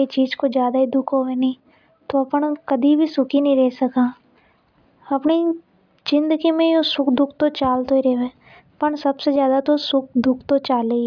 कई को दुख हो रियो तो अपन कदी भी सूखी नि रे सका। अपनी जिंदगी में ये सुख दुख तो चलता ही रेवे पर यो दुख तो घणी